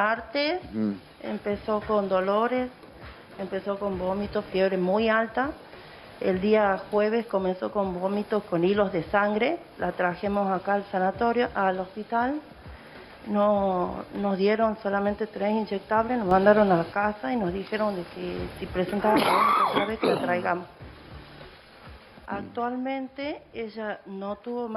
martes, empezó con dolores, empezó con vómitos, fiebre muy alta. El día jueves comenzó con vómitos con hilos de sangre. La trajimos acá al sanatorio, al hospital no, nos dieron solamente tres inyectables, nos mandaron a la casa y nos dijeron de que si presentaba vómito... que la traigamos. Actualmente ella no tuvo